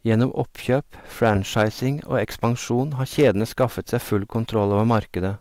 Gjennom oppkjøp, franchising og ekspansjon har kjedene skaffet seg full kontroll over markedet.